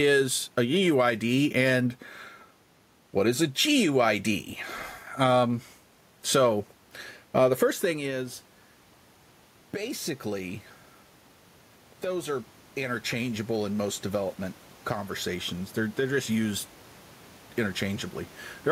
is a UUID and what is a GUID? Um, so uh, the first thing is basically those are interchangeable in most development conversations. They're they're just used interchangeably. There